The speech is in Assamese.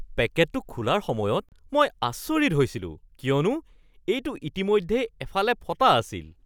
পেকেটটো খোলাৰ সময়ত মই আচৰিত হৈছিলো কিয়নো এইটো ইতিমধ্যেই এফালে ফটা আছিল।